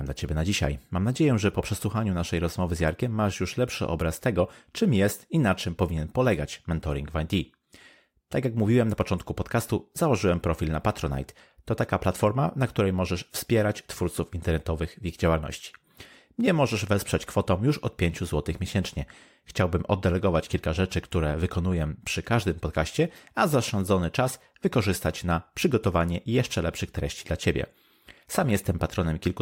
dla Ciebie na dzisiaj. Mam nadzieję, że po przesłuchaniu naszej rozmowy z Jarkiem masz już lepszy obraz tego, czym jest i na czym powinien polegać mentoring w IT. Tak jak mówiłem na początku podcastu, założyłem profil na Patronite. To taka platforma, na której możesz wspierać twórców internetowych w ich działalności nie możesz wesprzeć kwotą już od 5 zł miesięcznie. Chciałbym oddelegować kilka rzeczy, które wykonuję przy każdym podcaście, a zaszczędzony czas wykorzystać na przygotowanie jeszcze lepszych treści dla Ciebie. Sam jestem patronem kilku